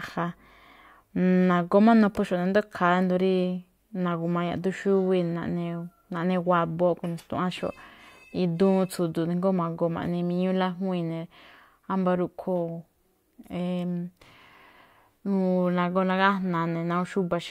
yaja. Nagoo máꞌ naphóxo̱ꞌ ne̱ i̱ndo̱ó ikhaa, ído̱ rí na̱gu̱ma yaꞌduun xúwíi ne̱ naꞌne, naꞌne waboo nu̱stuaꞌánxo̱ꞌ duun tsu̱du̱u̱ jngó ma̱goo ma̱ꞌne miñú lájuíin ne̱. Wámba̱ rúꞌkho̱n nagoo nagájna̱a̱ ne̱ ná awúun xúba̱ xe̱,